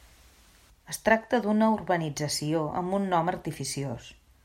Es tracta d'una urbanització amb un nom artificiós